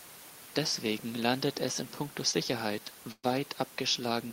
Deswegen landet es in puncto Sicherheit weit abgeschlagen